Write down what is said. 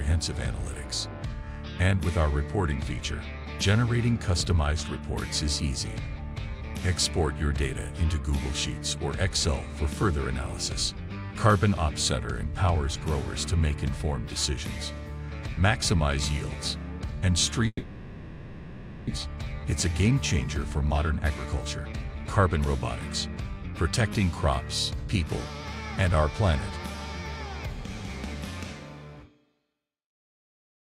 comprehensive analytics. And with our reporting feature, generating customized reports is easy. Export your data into Google Sheets or Excel for further analysis. Carbon Ops Center empowers growers to make informed decisions, maximize yields, and streamline It's a game changer for modern agriculture. Carbon robotics, protecting crops, people, and our planet.